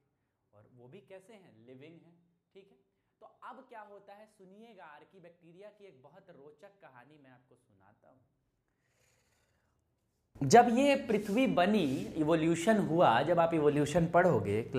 है और वो भी कैसे हैं लिविंग है ठीक है तो अब क्या होता है सुनिएगा आर्की बैक्टीरिया की एक बहुत रोचक कहानी मैं आपको सुनाता हूँ जब ये पृथ्वी बनी इवोल्यूशन हुआ जब आप इवोल्यूशन पढ़ोगे